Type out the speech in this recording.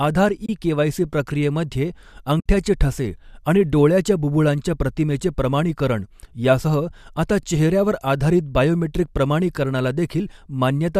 आधार e KYC प्रक्रियेमध्ये अंगठ्याचे ठसे आणि डोळ्याच्या बुबुळांच्या प्रतिमेचे प्रमाणीकरण यासह आता चेहेऱ्यावर आधारित बायोमेट्रिक प्रमाणीकरणाला देखील मान्यता